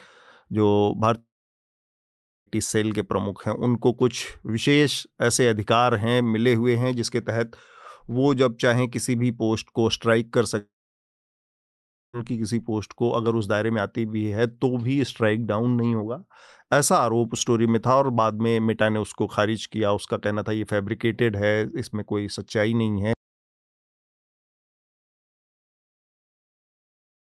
जो भारतीय IT cell के प्रमुख हैं उनको कुछ विशेष ऐसे अधिकार हैं मिले हुए हैं जिसके तहत वो जब चाहें किसी भी पोस्ट को स्ट्राइक कर सकते उनकी किसी पोस्ट को अगर उस दायरे में आती भी है तो भी स्ट्राइक डाउन नहीं होगा ऐसा आरोप स्टोरी में था और बाद में मिटा ने उसको खारिज किया उसका कहना था ये फैब्रिकेटेड है इसमें कोई सच्चाई नहीं है